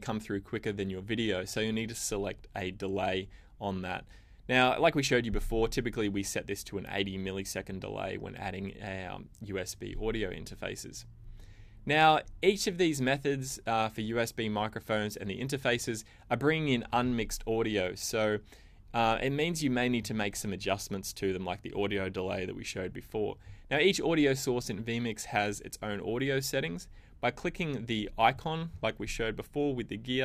to come through quicker than your video, so you need to select a delay on that. Now, like we showed you before, typically we set this to an 80 millisecond delay when adding our USB audio interfaces. Now, each of these methods uh, for USB microphones and the interfaces are bringing in unmixed audio, so uh, it means you may need to make some adjustments to them, like the audio delay that we showed before. Now, each audio source in vMix has its own audio settings. By clicking the icon, like we showed before with the gear,